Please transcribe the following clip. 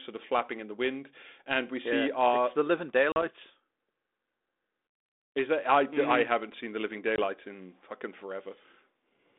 sort of flapping in the wind, and we see yeah. our. It's the living daylights. Is that I? mm I mm-hmm. haven't seen the living daylights in fucking forever.